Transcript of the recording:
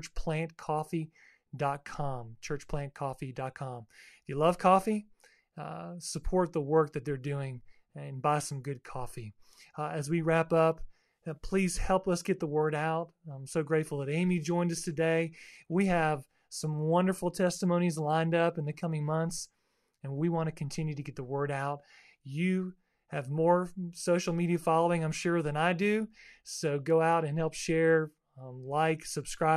churchplantcoffee.com, churchplantcoffee.com. If you love coffee, uh, support the work that they're doing and buy some good coffee. Uh, as we wrap up, uh, please help us get the word out. I'm so grateful that Amy joined us today. We have some wonderful testimonies lined up in the coming months, and we want to continue to get the word out. You have more social media following, I'm sure, than I do. So go out and help share, um, like, subscribe